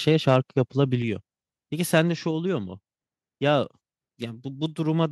şeye şarkı yapılabiliyor. Peki sende şu oluyor mu? Ya ya bu, bu duruma